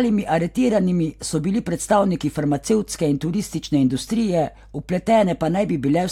aretiranimi so bili predstavniki farmacevtske in turistične industrije, vpletene pa naj bi bile